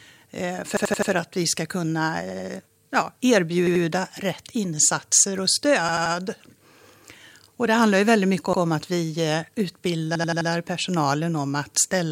eh, för att vi ska kunna ja, erbjuda rätt insatser och stöd. Och det handlar ju väldigt mycket om att vi utbildar personalen om att ställa